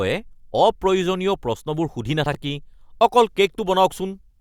অপ্ৰয়োজনীয় প্ৰশ্নবোৰ সুধি নাথাকি অকল কে'কটো বনাওকচোন।